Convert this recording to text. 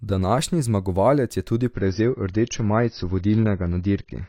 Današnji zmagovalec je tudi prevzel rdečo majico vodilnega na dirki.